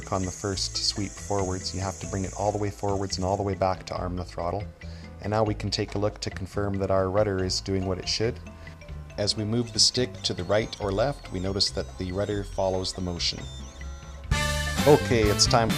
on the first sweep forwards. You have to bring it all the way forwards and all the way back to arm the throttle. And now we can take a look to confirm that our rudder is doing what it should. As we move the stick to the right or left, we notice that the rudder follows the motion. Okay, it's time